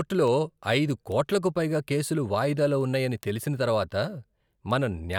కోర్టులో అయిదు కోట్లకు పైగా కేసులు వాయిదాలో ఉన్నాయని తెలిసిన తర్వాత మన